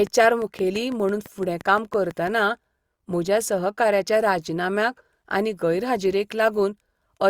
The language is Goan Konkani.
एच. आर. मुखेली म्हणून फुडें काम करतना म्हज्या सहकाऱ्याच्या राजीनाम्याक आनी गैरहाजिरेक लागून